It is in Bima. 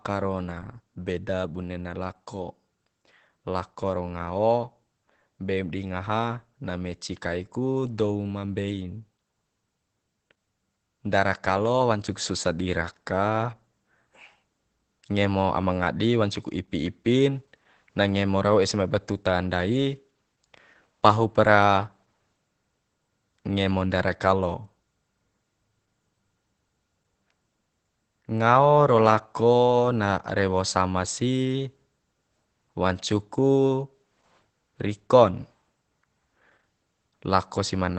pakaro na beda bune na lako lako ro ngao mbeim di ngaha na meci kai ku douma mbein ndara kalo wancuk susan di raka ngemo aima ngadi wancu ku ipi ipin na ngemo rau ese mai ba tuta ndai pahupara ngemo ndara kalo ngao ro lako na rewo sama si wancu ku riko na lako si ma